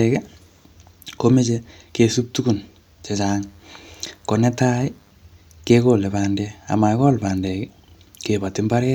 komeche kesub tugun chechang. Ko netai, kegole bandek, amakigol bandek, kebati mbaret,